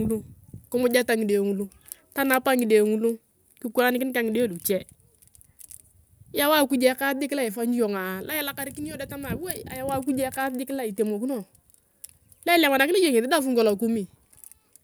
ngulu, kimujeta ngide ngulu tanapa ngide mgulu, kikwanikinetor ka ngide luche, yau akuj ekaas jik laa ifanyi iyongu loa ilakarikin iyong tamaa wooe eyau akuj jik ekaas loa itemokino loa ilemanakinea iyong ngesi deng fungu la kumi